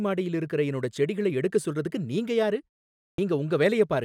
மாடியில் இருக்கிற என்னோட செடிகளை எடுக்க சொல்றதுக்கு நீங்க யாரு? நீங்க உங்க வேலைய